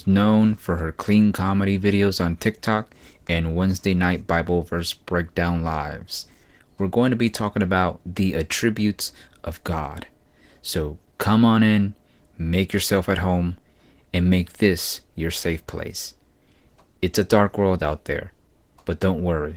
known for her clean comedy videos on TikTok and Wednesday night Bible verse breakdown lives. We're going to be talking about the attributes of God. So come on in, make yourself at home, and make this your safe place. It's a dark world out there, but don't worry